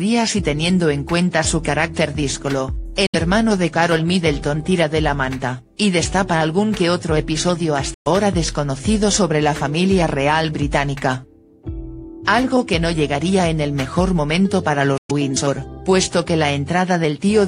días y teniendo en cuenta su carácter díscolo, el hermano de Carol Middleton tira de la manta, y destapa algún que otro episodio hasta ahora desconocido sobre la familia real británica algo que no llegaría en el mejor momento para los Windsor, puesto que la entrada del tío